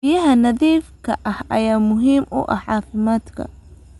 Biyaha nadiifka ah ayaa muhiim u ah caafimaadka.